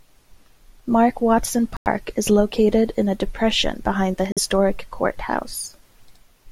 Mark Watson Park is located in a depression behind the historic courthouse.